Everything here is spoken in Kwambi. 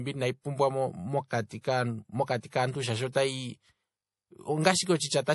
inayi pumbiwa mo- mokati kaantu shaashi otayi, ngaashi ike oshitya